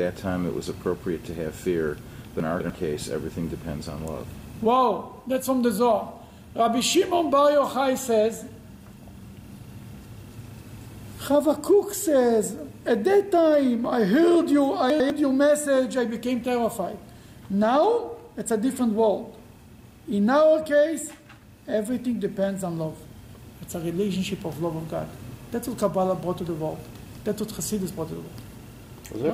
that time, it was appropriate to have fear, but in our case, everything depends on love. Wow, that's from the Zohar. Rabbi Shimon Bar Yochai says, Chavakuk says, At that time, I heard you, I heard your message, I became terrified. Now, it's a different world. In our case, everything depends on love. It's a relationship of love of God. That's what Kabbalah brought to the world. That's what Hasidus brought to the world. Was that